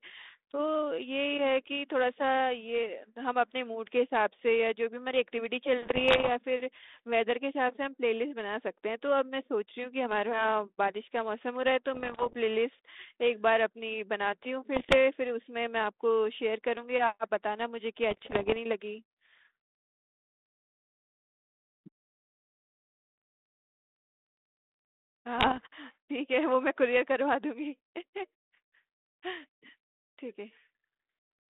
तो यही है कि थोड़ा सा ये हम अपने मूड के हिसाब से या जो भी हमारी एक्टिविटी चल रही है या फिर वेदर के हिसाब से हम प्लेलिस्ट बना सकते हैं तो अब मैं सोच रही हूँ कि हमारे यहाँ बारिश का मौसम हो रहा है तो मैं वो प्लेलिस्ट एक बार अपनी बनाती हूँ फिर से फिर उसमें मैं आपको शेयर करूँगी आप बताना मुझे कि अच्छी लगी नहीं लगी हाँ ठीक है वो मैं कुरियर करवा दूंगी ठीक है